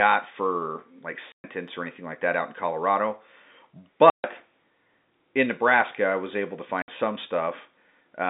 got for like sentence or anything like that out in Colorado. But in Nebraska, I was able to find some stuff.